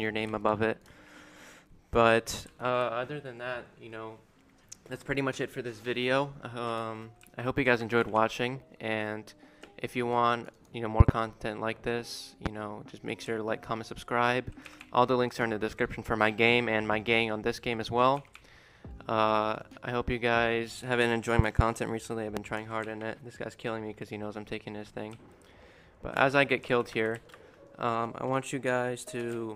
your name above it. But uh, other than that, you know, that's pretty much it for this video. Um, I hope you guys enjoyed watching, and if you want, you know, more content like this, you know, just make sure to like, comment, subscribe. All the links are in the description for my game and my gang on this game as well. Uh, I hope you guys have been enjoying my content recently. I've been trying hard in it. This guy's killing me because he knows I'm taking his thing. But as I get killed here, um, I want you guys to